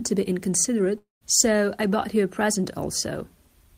to be inconsiderate so I bought you a present also.